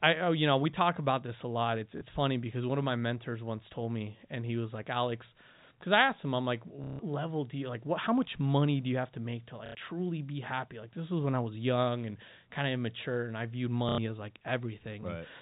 I oh, you know we talk about this a lot. It's it's funny because one of my mentors once told me, and he was like, Alex, because I asked him, I'm like, what level do you like? What how much money do you have to make to like truly be happy? Like this was when I was young and kind of immature, and I viewed money as like everything. Right.